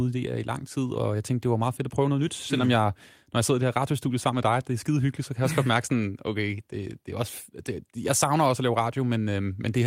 ude i det i lang tid, og jeg tænkte, det var meget fedt at prøve noget nyt. Selvom mm. jeg, når jeg sidder i det her radiostudie sammen med dig, det er skide hyggeligt, så kan jeg også godt mærke sådan, okay, det, det er også, det, jeg savner også at lave radio, men, øh, men det her